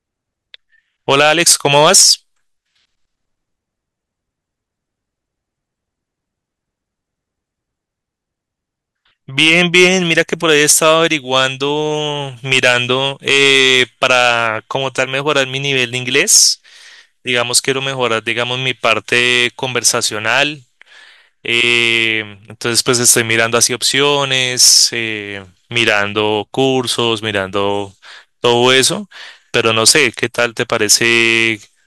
Hola Alex, ¿cómo vas? Bien, bien, mira que por ahí he estado averiguando, mirando eh, para como tal mejorar mi nivel de inglés. Digamos, quiero mejorar, digamos, mi parte conversacional. eh, entonces, pues estoy mirando así opciones, eh, mirando cursos, mirando todo eso, pero no sé, ¿qué tal te parece